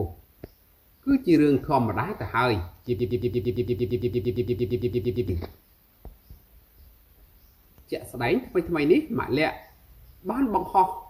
ស់គឺជារឿងធម្មតាទៅហើយជាីជាក់ស្ដែងថ្មីថ្មីនេះម៉ាក់លៈបានបង្ហោះ